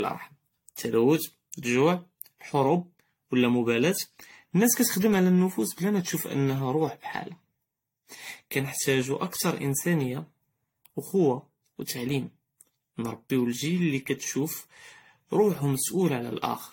רחמה, אלתلوث גוע ח'רוב ו אלאמבלאע, אלנאס کتخدم על אלנפוס בלא ماتשוף انها רוח כחאלה, קנטאחזו אכתר אינסאניה אחוה ו תעלים נרביא אלג'יל אללי کتשוף רוחו מס'ולה על האחר,